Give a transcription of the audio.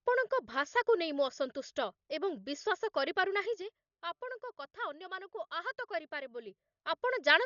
ଆପଣଙ୍କ ଭାଷାକୁ ନେଇ ମୁଁ ଅସନ୍ତୁଷ୍ଟ, ଏବଂ ବିଶ୍ୱାସ କରିପାରୁନାହିଁ ଯେ ଆପଣଙ୍କ କଥା ଅନ୍ୟମାନଙ୍କୁ ଆହତ କରିପାରେ ବୋଲି ଆପଣ